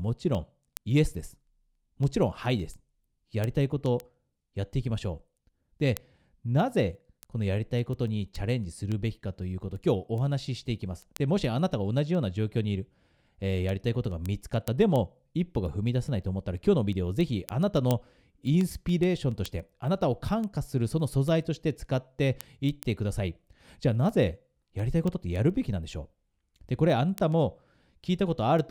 もちろんイエスです。もちろんはいです。やりたいことやっていきましょう。で、なぜこのやりたいことにチャレンジするべきかということ今日お話ししていきます。で、もしあなたが同じような状況にいる、えー、やりたいことが見つかった、でも一歩が踏み出せないと思ったら今日のビデオをぜひあなたのインスピレーションとして、あなたを感化するその素材として使っていってください。じゃあなぜやりたいことってやるべきなんでしょう。で、これあんたも聞いたことあると